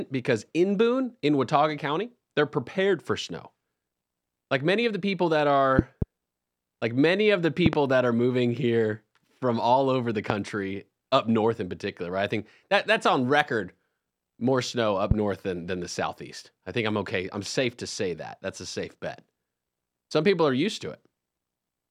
because in Boone, in Watauga County, they're prepared for snow. Like many of the people that are like many of the people that are moving here from all over the country, up north in particular, right? I think that that's on record more snow up north than than the southeast. I think I'm okay. I'm safe to say that. That's a safe bet. Some people are used to it.